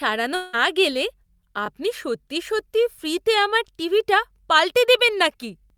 সারানো না গেলে আপনি সত্যি সত্যিই ফ্রিতে আমার টিভিটা পাল্টে দেবেন নাকি?